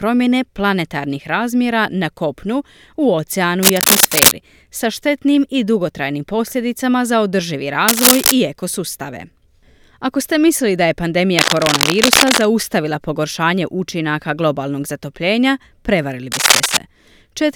promjene planetarnih razmjera na kopnu, u oceanu i atmosferi, sa štetnim i dugotrajnim posljedicama za održivi razvoj i ekosustave. Ako ste mislili da je pandemija koronavirusa zaustavila pogoršanje učinaka globalnog zatopljenja, prevarili biste se. Četiri